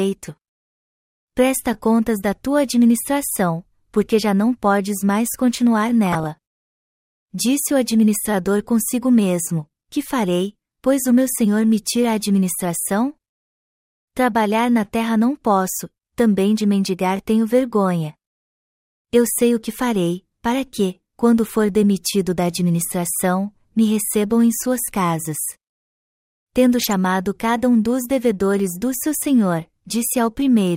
presta contas da tua administração, porque já não podes mais continuar nela. Disse o administrador consigo mesmo: Que farei, pois o meu senhor me tira a administração? Trabalhar na terra não posso, também de mendigar tenho vergonha. Eu sei o que farei, para que, quando for demitido da administração, me recebam em suas casas. Tendo chamado cada um dos devedores do seu senhor, disse ao primeiro: